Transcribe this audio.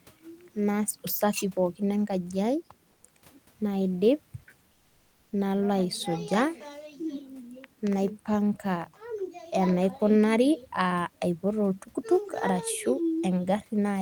naas usafi pookin enkaji aai nalo aisuja naipanga enikunari aa aipot oltukutuk arashu engarri naaya